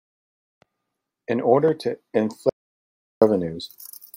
In order to inflate revenues,